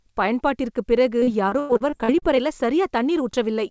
பயன்பாட்டிற்குப் பிறகு யாரோ ஒருவர் கழிப்பறைல சரியா தண்ணீர் ஊற்றவில்லை